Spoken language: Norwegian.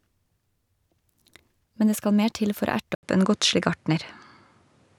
Men det skal mer til for å erte opp en godslig gartner.